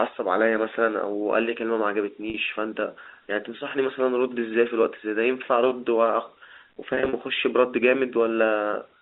اتعصب عليا مثلا او قال لي كلمة ما عجبتنيش فانت يعني تنصحني مثلا ارد ازاي في الوقت زي ده ينفع ارد وأخ... وفاهم اخش برد جامد ولا